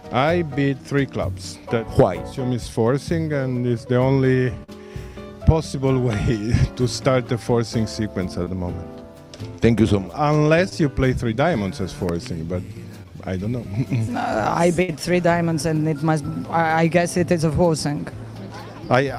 I bid three clubs. That Why? Consume is forcing and is the only possible way to start the forcing sequence at the moment. Thank you so much. Unless you play three diamonds as forcing, but I don't know. uh, I bid three diamonds and it must, I, I guess it is a forcing. I,